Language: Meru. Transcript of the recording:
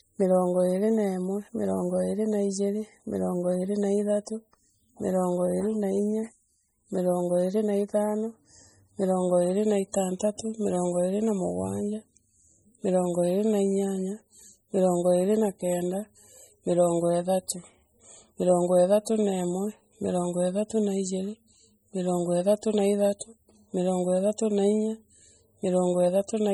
mirongo iiri na imwe, mirongo iiri na iyiri, mirongo iiri na ithatu, mirango iiri na inya, mirango iiri na ithano, mirango iiri na itantu, mirongo iiri na mugwanja, mirango iiri na inyanya, mirango iiri na kenda, mirango ithatu mirango ihatu na imwe, mirango ithatu na injiri, mirango ithatu na ithatu, mirango thatu na inyasi mirangi ithatu na